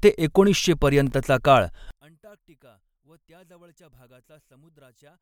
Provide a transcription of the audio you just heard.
ते एकोणीसशे पर्यंतचा काळ अंटार्क्टिका व त्याजवळच्या भागाचा समुद्राच्या